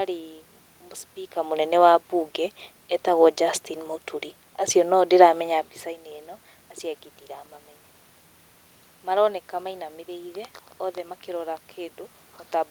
arĩ speaker mũnene wa bunge etagwo Justin Muturi. Acio no o ndĩramenya mbica-inĩ ĩno acio angĩ ndiramamenya. Maroneka mainamĩrĩire othe makĩrora kĩndũ mũtambo-inĩ